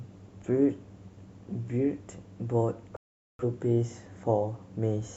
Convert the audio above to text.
Byrd bought Lopes for Mace